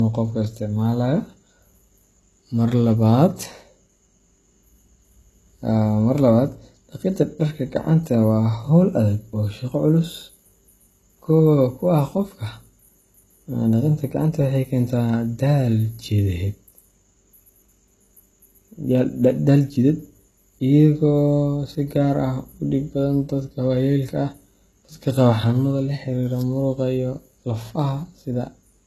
qofka isticmaalaya. Marka labaad, dhaqidda dharka gacanta waa hawl adag oo shaqo culus ku ah qofka. Dhaqidaa gacanta waxay keentaa daal jidheed, iyadoo si gaar ah ugu dhib badan dadka waayeelka ah, dadka qaba xanuunnada la xiriira murqaha iyo lafaha sida.